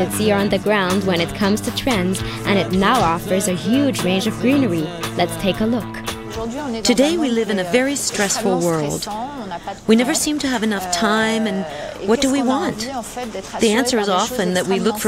its ear on the ground when it comes to trends, and it now offers a huge range of greenery. Let's take a look. Today we live in a very euh, stressful world. We never seem to have enough euh, time, and what do we want? The answer is often that we look for